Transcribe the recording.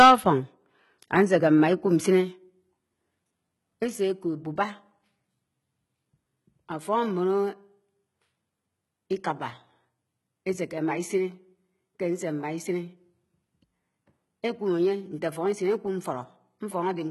ãfo̱n a̱séke m̃ma ísine, ése ẽkod buba. ãfo̱n m̃bo̱n īkaba éseké éma īsiṉe, ñke ãse mma īsine, ẽkum ànye ñte ãfoṉ īsin ékum̱ ñfolo̱, ñfolo̱ ãde